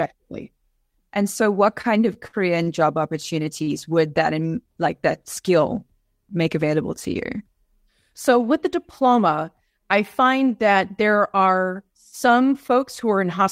objectively. And so, what kind of career and job opportunities would that in, like that skill make available to you? So, with the diploma, I find that there are some folks who are in